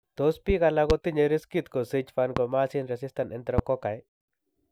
Tos biik alak kotinyee riskit kosich vancomycin resistant enterococci?